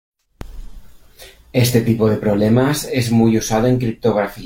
Este tipo de problemas es muy usado en criptografía.